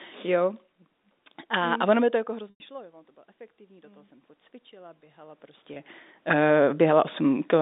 jo. A, mm. a mhm. ono mi to jako hrozně šlo, jo, ono to bylo efektivní, do toho mm. jsem furt cvičila, běhala prostě Uh, běhala 8